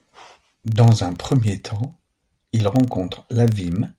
Dans un premier temps, il rencontre Lavim,